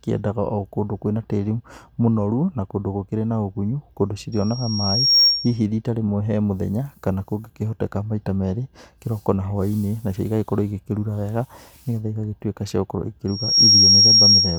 cikĩendaga o kũndũ kwĩna tĩri mũnoru na kũndũ kwĩna ũgunyu, kũndũ cirĩonaga maaĩ hihi rita rĩmwe he mũthenya, kana kũngĩhoteka maita merĩ kĩroko na hwai-inĩ. Nĩ getha cigagĩkorwo igĩkĩrura wega nĩ getha cigagĩtuĩka cia gũkorwo ikĩruga irio mĩthemba mĩthemba.